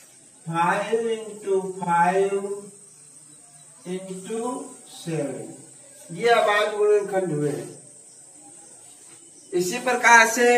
five into five into seven ये आवाज गुणनखंड हुए इसी प्रकार से